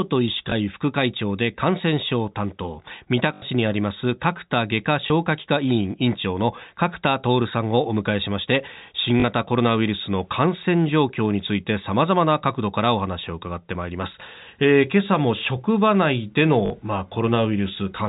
都医師会副会長で感染症担当、三鷹市にあります角田外科消化器科委員委員長の角田徹さんをお迎えしまして、新型コロナウイルスの感染状況について様々な角度からお話を伺ってまいります。えー、今朝も職場内での、まあ、コロナウイルス感